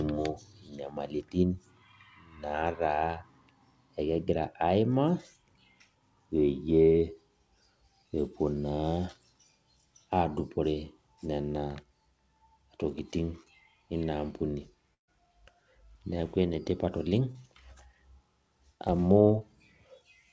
inyamalitin nataa ekegira aimaa, peyie epuo naa adupore nena tokiting ina ampuni. Neeku enetipat oleng, amu